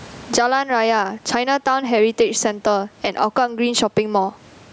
Jalan Raya Chinatown Heritage Centre and Hougang Green Shopping Mall